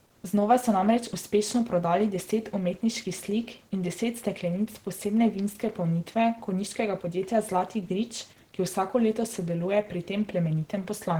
Znova so namreč uspešno prodali deset umetniških slik in deset steklenic posebne vinske polnitve konjiškega podjetja Zlati grič, ki vsako leto sodeluje pri tem plemenitem